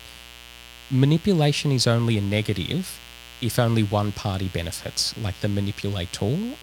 Manipulation is only a negative if only one party benefits, like the manipulator mm.